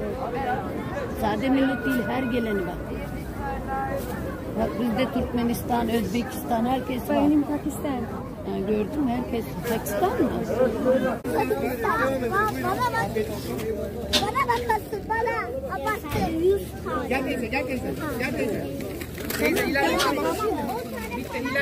Sade millet değil, her geleni bakıyor. Bak bizde Türkmenistan, Özbekistan, herkes var. Benim Pakistan. Yani gördüm herkes. Pakistan mı? Bana bak. Bana bakasın, bana. Abbas'ta yüz tane. Gel teyze, gel teyze. Gel teyze. Teyze ilerle. Devam,